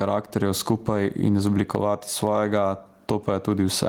karakterjev skupaj in izoblikovati svojega, to pa je tudi vse.